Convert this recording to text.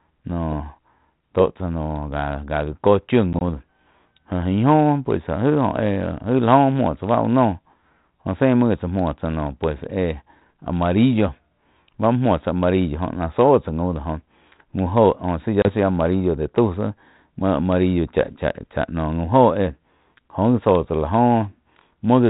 noh tó tsá noh cá-cá gá có chiu jaum joh ain joh pues aig óh éh jaíh la joh muo tsá báh úh noh jóh se muo tsá muo tsá noh pues éh amarrillo báh muo, muo tsá amarillo joh ná zóh tsá jaum, jaum óho yáh seá amarillo de tau zih amarillo cha-cha naum jaum joh éh joh gi zóh tsá la joh muo gá